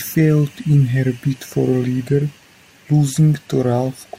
failed in her bid for leader losing to Ralph